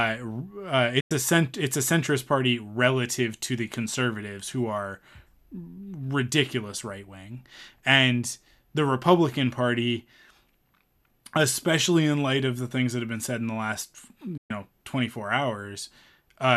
Uh, uh, it's a cent- it's a centrist party relative to the conservatives, who are ridiculous right wing, and the Republican Party, especially in light of the things that have been said in the last you know twenty four hours